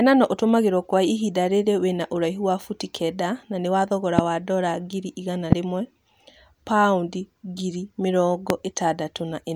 ũtũmirago kwa ihinda rĩrĩ wĩna ũraihu wa buti kenda na nĩ wa thogora wa dola ngiri igana rimwe(paundi ngiri mĩrongo ĩtandatũ na